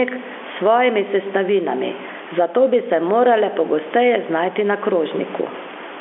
s svojimi sestavinami, zato bi se morale pogosteje znajti na krožniku.